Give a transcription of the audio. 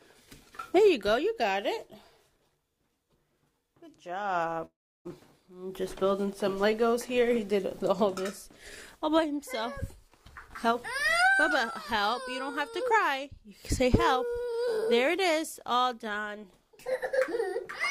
There you go. You got it. Good job. I'm just building some Legos here. He did all this all by himself. Help. Bubba, help. You don't have to cry. You can say help. There it is. All done.